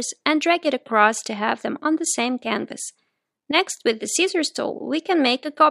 and drag it across to have them on the same canvas. Next, with the scissors tool, we can make a